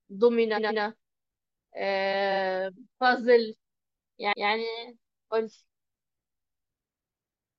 دومينة آه، بازل يعني قلت